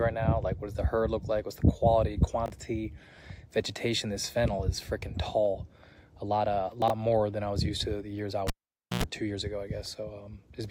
right now. Like, what does the herd look like? What's the quality, quantity, vegetation? This fennel is freaking tall, a lot, a lot more than I was used to the years I was two years ago, I guess. So, um, just